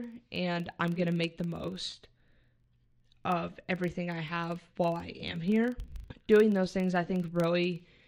and I'm going to make the most of everything I have while I am here. Doing those things, I think, really